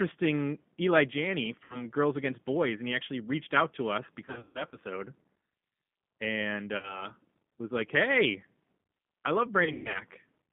interesting Eli Janney from Girls Against Boys, and he actually reached out to us because of that episode and was like, "Hey, I love Brainiac," and